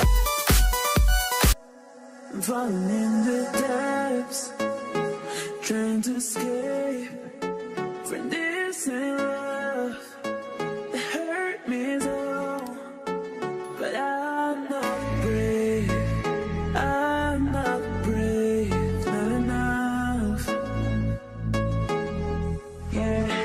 Sir.